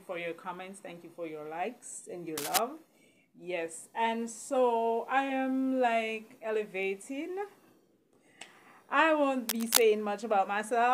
for your comments. Thank you for your likes and your love. Yes. And so I am like elevating I won't be saying much about myself,